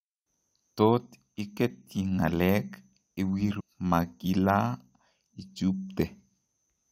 Tot iketyi ng'aleek ,iwirwiren komakilaa ichuubte